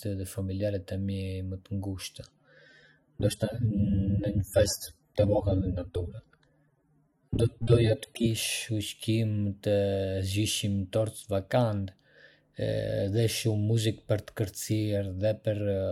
dhe familjarët e mi më të ngushtë, ndoshta në një festë të vogël në natyrë Do të doja të kishte ushqim të shijshëm, një tortë të veçantë dhe shumë muzikë për të kërcyer dhe për